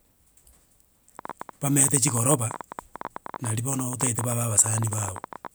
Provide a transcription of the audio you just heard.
bamenyente chigoroba, nari bono otaete babe abasani bago.